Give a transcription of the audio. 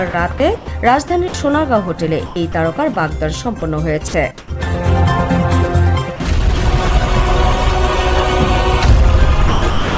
রাতে রাজধানীর সোনাগাঁও হোটেলে এই তারকার বাগদান সম্পন্ন হয়েছে